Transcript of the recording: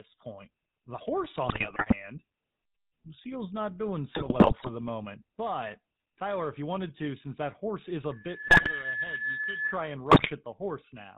this point. The horse, on the other hand, Lucille's not doing so well for the moment. But Tyler, if you wanted to, since that horse is a bit farther ahead, you could try and rush at the horse now.